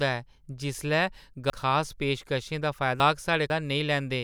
ऐ जिसलै गाह्क साढ़े खास पेशकशें दा फायदा नेईं लैंदे